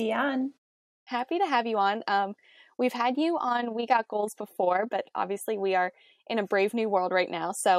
be on. Happy to have you on. Um, we've had you on We Got Goals before, but obviously we are in a brave new world right now. So